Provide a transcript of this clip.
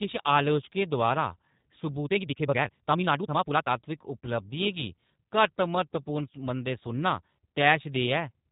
किश आलोचकें द्वारा सबूतें गी दिक्खे बगैर तमिलनाडु थमां पुरातात्विक उपलब्धियें गी घट्ट म्हत्तवपूर्ण मनदे सुनना तैशदेह् ऐ ।